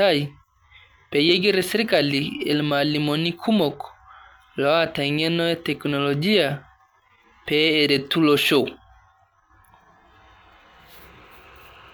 pee igeer sirikali emwalimuni kumook loota ng'eno e teknolojia pee areetu loosho.